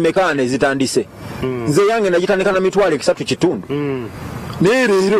meka ne zitandise nze yange nagitandika na mitwalo ekisatu kitundu nere hilo naye leero